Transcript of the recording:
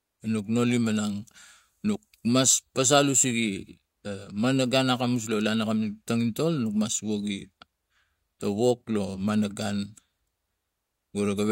anuk noli manang nuk mas pasal usege mana gan akamus lo lana akamus lo tongintol nuk mas wogi ta wok la mana gun waa gewek